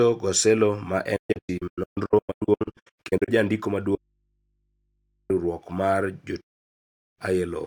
Guarcello, ma en jatim nonro maduong' kendo jandiko maduong' marriwruok mar jotije( ILO),